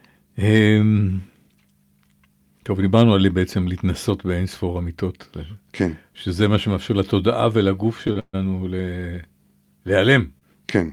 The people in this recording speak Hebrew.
אמ, טוב, דיברנו על בעצם להתנסות באין ספור אמיתות. כן. שזה מה שמאפשר לתודעה ולגוף שלנו ל... להיעלם. כן.